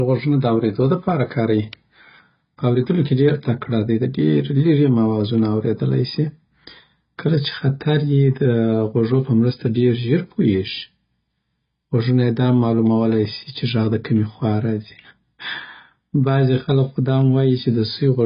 غوږونه د اورېدو د پاره کاریی. په اوریدلو کی ډیره تکړه دی، د ډیره لیری هم آوازونه اورېدلای سی. کله چي خطر وي، نو د غوږو په مرسته ډیر ژر پوییږی. غوږونه یی دا هم معلومولای سی چی ږغ د کمی خوا راځی. بعضې خلک خو دا هم وایې چي د سوی